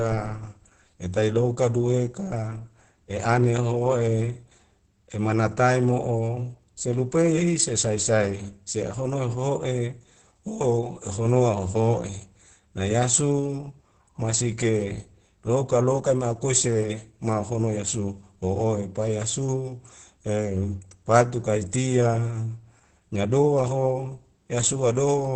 etai loka duweka e'ane hoho'e emana tai mo'o selupei i'i sesai sai se'ahono ho'e ho honoa o hoho'e nai asu masike loka loka meu akuse mahono yasu hoho'e pae yasu eum patukaitia nyadoa ho yasua do